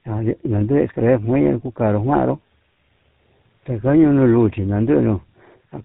nande escalera nui kukanro njuaró takañuu nuu luchi nandunru,